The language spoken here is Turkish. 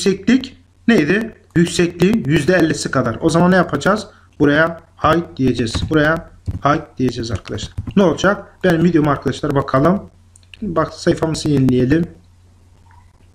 yükseklik neydi? Yüksekliğin yüzde %50'si kadar. O zaman ne yapacağız? Buraya height diyeceğiz. Buraya height diyeceğiz arkadaşlar. Ne olacak? Benim videom arkadaşlar bakalım. bak sayfamızı yenileyelim.